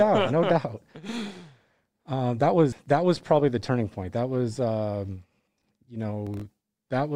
doubt, no doubt. Uh, that was that was probably the turning point. That was um, you know, that